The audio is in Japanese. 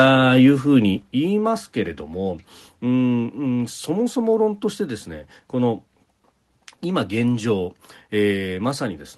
あいうふうに言いますけれども、うん、うん、そもそも論としてですね、この今現状、えー、まさにです